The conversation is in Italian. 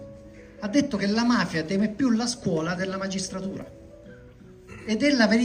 ha detto che la mafia teme più la scuola della magistratura. Ed è la